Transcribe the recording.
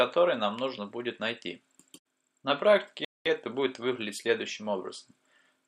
которой нам нужно будет найти. На практике это будет выглядеть следующим образом.